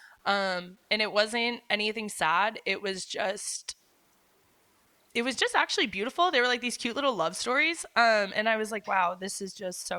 Um, and it wasn't anything sad. It was just, it was just actually beautiful. They were like these cute little love stories. Um, and I was like, wow, this is just so